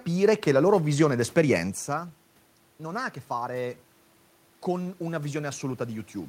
capire che la loro visione ed esperienza non ha a che fare con una visione assoluta di YouTube